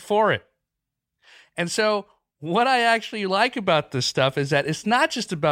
for it. And so, what I actually like about this stuff is that it's not just about